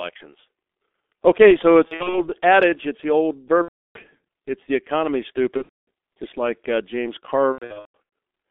elections. Okay, so it's the old adage, it's the old verbiage, it's the economy, stupid just like uh, James Carville